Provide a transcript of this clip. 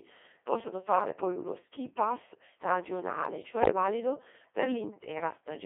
Possono fare poi uno ski pass stagionale, cioè valido per l'intera